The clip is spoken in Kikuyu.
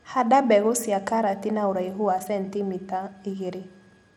Handa mbegũ cia karati na ũraihu wa centimita igĩrĩ.